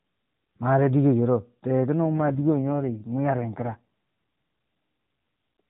mare dike churo, teeki no mo ma dikewo nyori, mwan yarken kraa